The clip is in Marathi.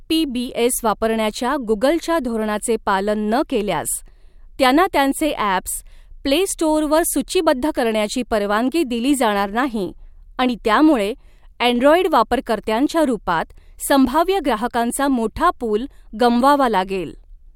पी बी एस वापरण्याच्या गुगलच्या धोरणाचे पालन न केल्यास, त्यांना त्यांचे ॲप्स प्ले स्टोअरवर सूचीबद्ध करण्याची परवानगी दिली जाणार नाही आणि त्यामुळे, ॲंड्रॉंइड वापरकर्त्यांच्या रूपात संभाव्य ग्राहकांचा मोठा पूल गमावावा लागेल.